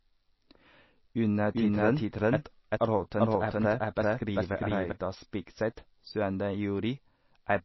Under tittelen «Et råttent eple» beskriver Reidar Spigseth 7. juli